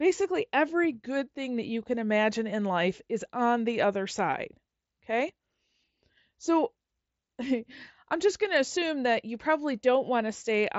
basically every good thing that you can imagine in life is on the other side. Okay? So I'm just going to assume that you probably don't want to stay